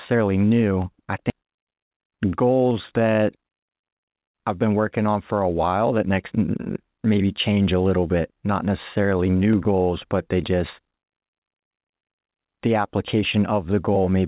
necessarily new. I think goals that I've been working on for a while that next maybe change a little bit. Not necessarily new goals, but they just the application of the goal maybe